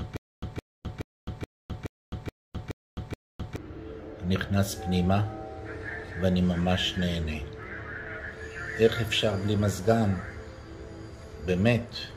המרפסת, נכנס פנימה, ואני ממש נהנה. איך אפשר בלי מזגן? באמת,